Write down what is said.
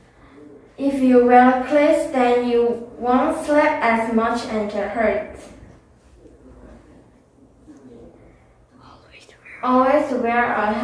If you wear cleats, then you won't slip as much and get hurt. Always wear a